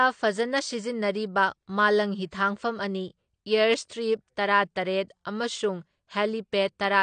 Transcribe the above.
ꯐꯖꯅ ꯁꯤꯖꯤꯟꯅꯔꯤꯕ ꯃꯥꯂꯪ ꯍꯤꯊꯥꯡꯐꯝ ꯑꯅꯤ, ꯑꯦꯔꯁꯇ꯭ꯔꯤꯞ ꯇꯔꯥꯇꯔꯦꯠ ꯑꯃꯁꯨꯡ ꯍꯦꯂꯤꯄꯦꯠ